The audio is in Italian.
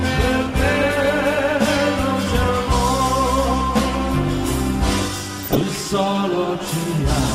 solo ci